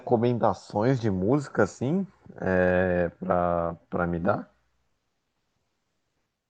recomendações de música assim, é, pra, pra me dar?